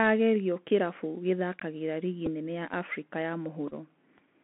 agerio kĩrabu gĩthakagĩra rigi nene ya Africa ya mũhũro